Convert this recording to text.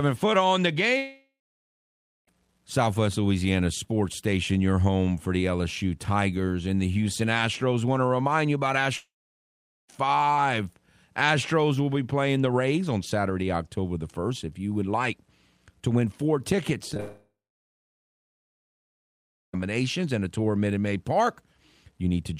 Kevin Foote on the game. Southwest Louisiana Sports Station, your home for the LSU Tigers and the Houston Astros. Want to remind you about Astro 5. Astros will be playing the Rays on Saturday, October the 1st. If you would like to win four tickets to accommodations and a tour of Minute Maid Park, you need to